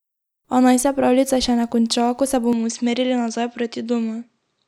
A naj se pravljica še ne konča, ko se bomo usmerili nazaj proti domu.